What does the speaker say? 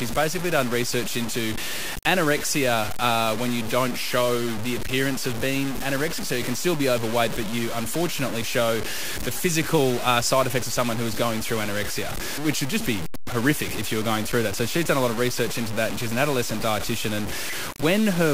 she's basically done research into anorexia uh, when you don't show the appearance of being anorexic. So you can still be overweight, but you unfortunately show the physical uh, side effects of someone who is going through anorexia, which should just be horrific if you're going through that. So she's done a lot of research into that, and she's an adolescent dietitian. And when her